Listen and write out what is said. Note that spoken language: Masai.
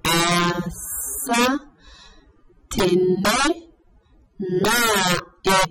aasa tene na